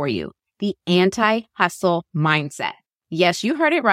you the anti hustle mindset. Yes, you heard it right.